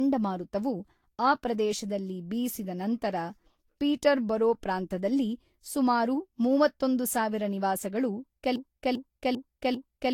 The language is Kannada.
ಚಂಡಮಾರುತವು ಆ ಪ್ರದೇಶದಲ್ಲಿ ಬೀಸಿದ ನಂತರ, ಪೀಟರ್‌ಬರೋ ಪ್ರಾಂತದಲ್ಲಿ ಸುಮಾರು ಮೂವತ್ತೊಂದು ಸಾವಿರ ನಿವಾಸಗಳು ಕೆಲವು